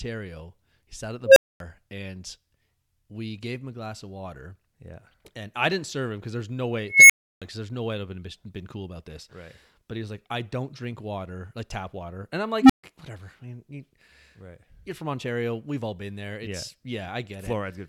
Ontario. He sat at the bar and we gave him a glass of water. Yeah. And I didn't serve him because there's no way, because there's no way I'd have been, been cool about this. Right. But he was like, I don't drink water, like tap water. And I'm like, okay, whatever. I mean, you, right. You're from Ontario. We've all been there. It's, yeah, yeah I get it. Fluoride's good